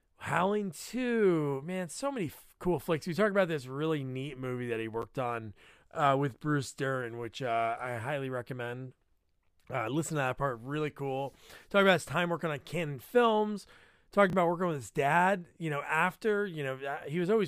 Howling 2. Man, so many f- cool flicks. We talk about this really neat movie that he worked on uh, with Bruce Dern, which uh, I highly recommend. Uh, listen to that part, really cool. Talk about his time working on Cannon Films talking about working with his dad. You know, after you know uh, he was always